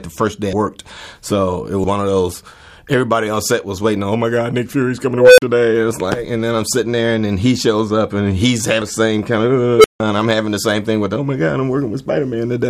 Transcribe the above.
the first day worked, so it was one of those. Everybody on set was waiting. Oh my God, Nick Fury's coming today. It's like, and then I'm sitting there, and then he shows up, and he's having that same kind of, and I'm having the same thing with, oh my God, I'm working with Spider-Man today,